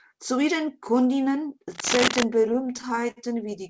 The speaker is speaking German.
Zu ihren Kundinnen zählten Berühmtheiten wie die